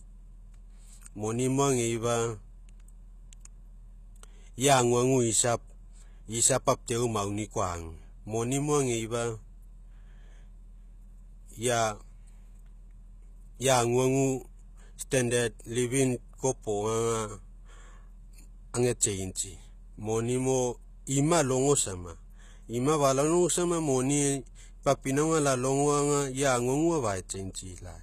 moni mo ageifa ia aguagu isa, isa papiau mauni koa agu. Moni mo ageifa ia ia aguagu standard living kopoga aga age change'i moni mo ima alogo sama, ima afalalogo sama moni ipapinauga alalogo aga i aguagu afae change'i lai.